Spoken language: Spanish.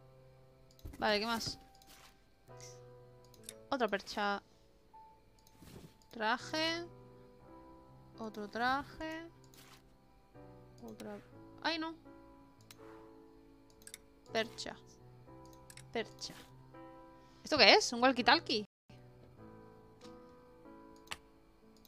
Vale, ¿qué más? Otra percha. Traje. Otro traje. Otra... ¡Ay, no! Percha. Percha. ¿Esto qué es? ¿Un walkie-talkie?